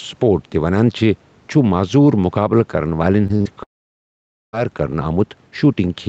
support' تہٕ چُھ ونٛنہٕ یِوان، چُھ معزوٗر مُقابلہٕ کَرن والٮ۪ن ہِنٛدِ کرنہٕ آمُت شوُٹنگ